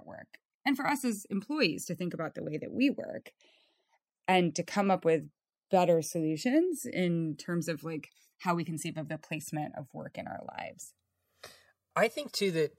work. And for us as employees to think about the way that we work and to come up with better solutions in terms of like how we conceive of the placement of work in our lives. I think too that